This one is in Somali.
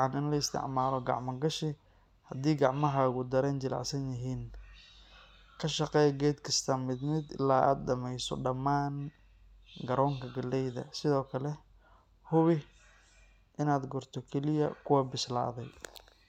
fiican in la isticmaalo gacmo-gashi haddii gacmahaagu dareen jilicsan yihiin. Ka shaqee geed kasta mid mid ilaa aad dhamayso dhamaan garoonka galleyda. Sidoo kale, hubi inaad gurto kaliya kuwa bislaaday.